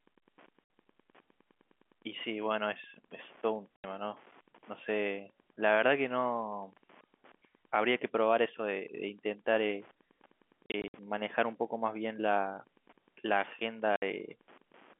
Y sí, bueno, es, es todo un tema, ¿no? No sé, la verdad que no, habría que probar eso de, de intentar eh, eh, manejar un poco más bien la, la agenda de,